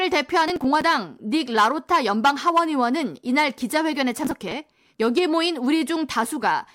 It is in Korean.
대표하는 공화당 닉 라로타 연방 하원 의원은 이날 기자회견에 참석해 여기에 모인 우리 중 다수가